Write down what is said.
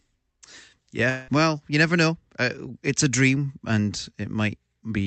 Yeah, well, you never know. Uh, it's a dream, and it might